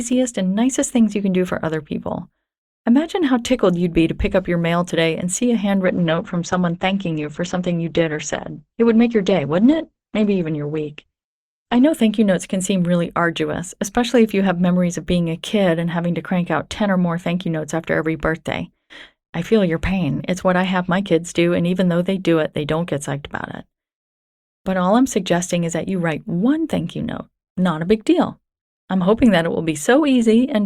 easiest and nicest things you can do for other people. Imagine how tickled you'd be to pick up your mail today and see a handwritten note from someone thanking you for something you did or said. It would make your day, wouldn't it? Maybe even your week. I know thank you notes can seem really arduous, especially if you have memories of being a kid and having to crank out 10 or more thank you notes after every birthday. I feel your pain. It's what I have my kids do, and even though they do it, they don't get psyched about it. But all I'm suggesting is that you write one thank you note, not a big deal. I'm hoping that it will be so easy and